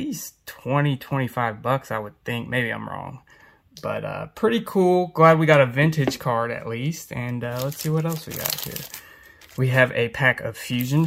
least 20, 25 bucks I would think. Maybe I'm wrong. But uh, pretty cool. Glad we got a vintage card at least. And uh, let's see what else we got here. We have a pack of Fusion